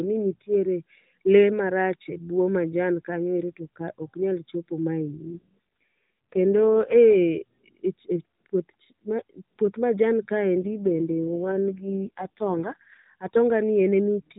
ni nitiere le marach ebwo majan kanyoero to ok nya chopo ma hinyi. Kendo e e puoth majan kaendi bende wan gi atonga, atonga ni en emitiyo